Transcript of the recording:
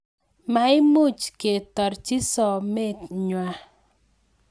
Maimuuch ketorchii sometnwaa